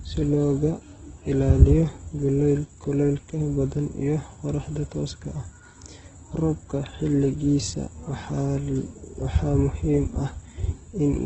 si loagilayo kulelka badan iyo qoraxda toska ah, roobka hiligisa waxa muxiim ah in